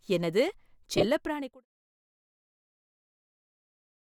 என்னது, செல்ல பிராணி கூட விளையாடிட்டு கை கழுவி பழகிட்டானா?